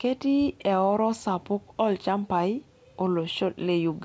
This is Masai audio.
Ketii eoro sapuk oolchambai olosho le